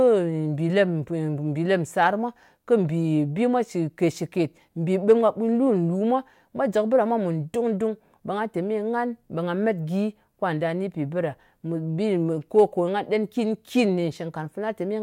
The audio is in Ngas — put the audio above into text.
mbì lep nsàr mwa, kɨ bì bi mwa shɨkēt-shɨkēt. Mbì ɓɨm ka ɓutlu nlu mwa. Mwa jɨ kɨ bɨ ɗa mwa mùn dung-dung. Ɓe nga lɨ tē me ngan ɓe nga met gyi kwa nda ni pì bɨ ɗa mwa. Mɨ bi ɗa, ko kò nga ɗen nkin-kin nɗìn shɨnknkarng fana te me